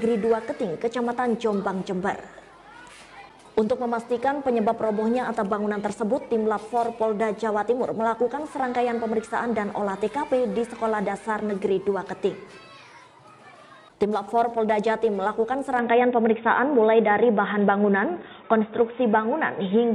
2 Keting, Kecamatan Jombang, Jember. Untuk memastikan penyebab robohnya atap bangunan tersebut, tim Lapor Polda Jawa Timur melakukan serangkaian pemeriksaan dan olah TKP di Sekolah Dasar Negeri 2 Keting. Tim Lapor Polda Jatim melakukan serangkaian pemeriksaan mulai dari bahan bangunan, konstruksi bangunan, hingga